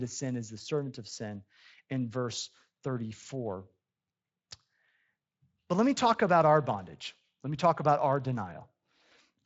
sin is the servant of sin in verse 34. But let me talk about our bondage. Let me talk about our denial.